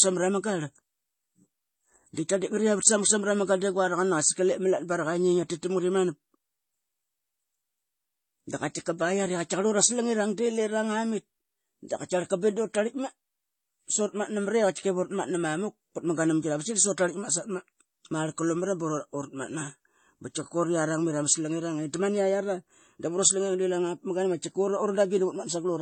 ena